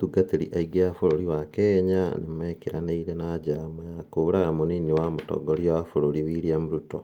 atungatiri aingi a bururi wa Kenya ni mekiraniire na njama ya kuuraga munini wa mutongoria wa bururi William Ruto.